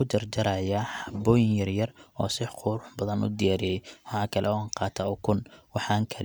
jarjarayaa xabooyin yar-yar oo si qurux badan u diyaariye. Waxa kale oo aan qaataa ukun, waxaan